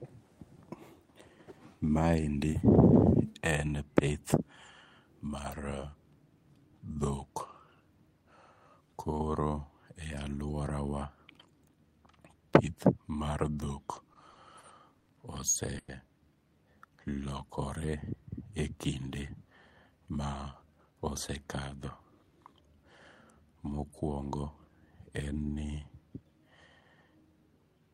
Maendi en pith mar dhok koro ealuorawa pith mar dhok oselokore e kinde ma osekadho. Mokuongo en ni